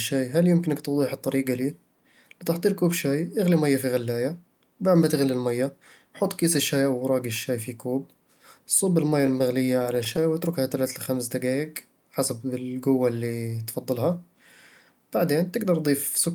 الشاي. هل يمكنك توضيح الطريقة لي؟ لتحضير كوب شاي، اغلي مية في غلاية بعد ما تغلي المية، حط كيس الشاي أو أوراق الشاي في كوب صب المية المغلية على الشاي واتركها لمدة ثلاث الى خمسة دقايق حسب القوة اللي تفضلها. بعدين، تقدر تضيف